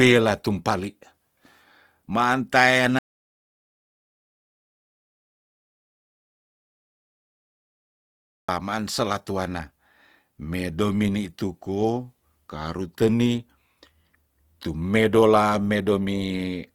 bela tumpali mantayana mean sela tuanna medomini tuko karu teni tumedola medomi